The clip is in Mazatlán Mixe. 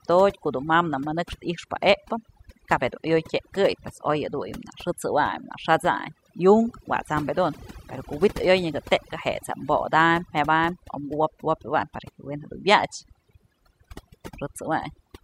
kaptotyë ko'o dun ma'a nëmë nëkxëp i'ixpë epë kap jedunyoy tyekëy pues oy jaduyë në xët'sëwayn xat'sayn yunk wat'sam jedun pero ko'o wi'it ayoy nyëkë tëkë jet'së bodaym jebaym o ku'u wop wopyëwayn para que we'en jedun wyach xët'sëwayn.